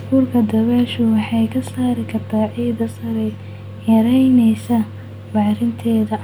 dabayshu waxay ka saari kartaa ciidda sare, yaraynaysaa bacrinteeda.